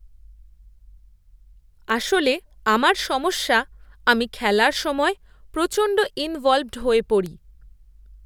আসলে, আমার সমস্যা আমি খেলার সময় প্রচণ্ড, ইনভলভড হয়ে পড়ি